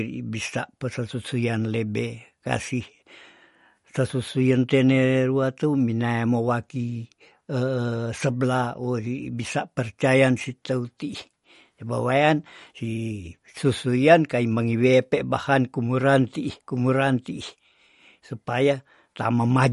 sei bisa pesesusuyan lebe kasih sesusuyen tene ruateum mina mowaki eh seblah oli bisa percayan siteu tiih ibawayan si susuyan kai mengiwepe bahan kumurantiih- kumerantiih supaya tamemaju.